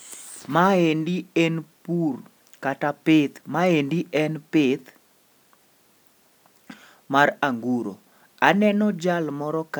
Maendi en pur kata pith. maendi en pith mar anguro, aneno jal moro